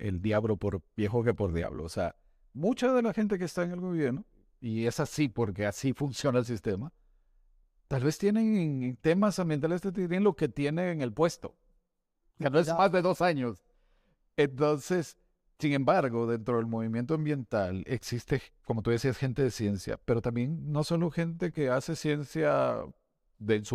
el diablo por viejo que por diablo. O sea, mucha de la gente que está en el gobierno y es así porque así funciona el sistema, tal vez tienen temas ambientales, tienen lo que tienen en el puesto, que no es más de dos años. Entonces, sin embargo, dentro del movimiento ambiental existe, como tú decías, gente de ciencia, pero también no solo gente que hace ciencia de su